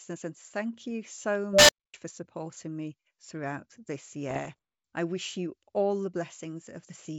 listeners and thank you so for supporting me throughout this year. I wish you all the blessings of the